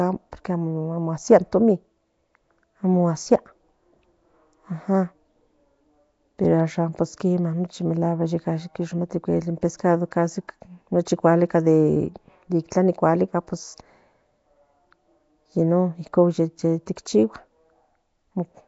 amo amo asia in tomin ajam pero ashan quema in pescado cualica itlani yenon ni chigua